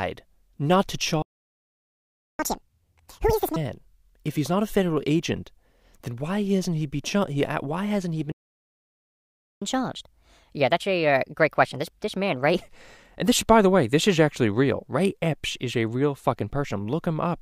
not to charge him who is this man? If he's not a federal agent, then why hasn't he been char- he, uh, why hasn't he been charged? Yeah, that's a uh, great question. This this man, Ray, and this by the way, this is actually real. Ray Epps is a real fucking person. Look him up.